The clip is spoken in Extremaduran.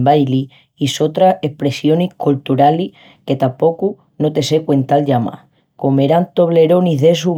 bailis i sotras espressionis colturalis que tapocu no te sé cuental ya más. Comerán Tobleronis d'essus,